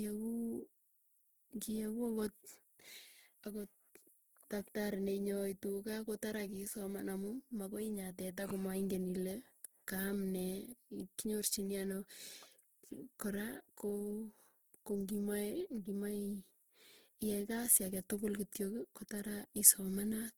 Ngiekuu ngiekuu akot, taktari neinyai tuga kotara kisoman, amuu makoi inyaa teta komaingen ile, kaam nee kinyorchini anoo. Kora koo kongimae ngimae i iai kasii age tugul kityoki kotara isomanat.